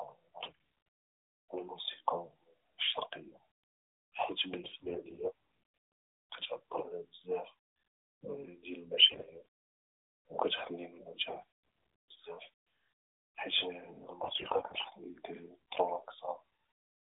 الغربية والموسيقى الشرقية، حيت بالنسبة لي كتعبر على بزاف ديال المشاعر وكتخليني مرتاح بزاف حيت الموسيقى كتخليك ترولاكسا